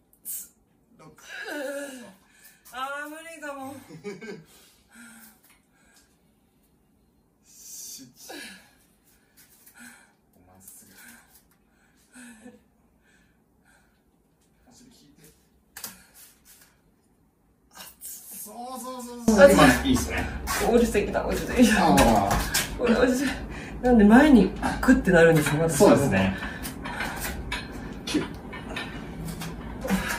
ああ、無理かも。七。まっすぐ。お尻引いてあそうそうそうそう今いいっすね落ちてきた落ちてきたこれ落ちなんで前にクってなるんですか、ま、ず。そうですね